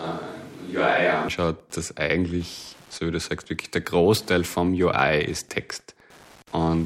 man ähm, UI anschaut, dass eigentlich, so wie du sagst, wirklich der Großteil vom UI ist Text. Und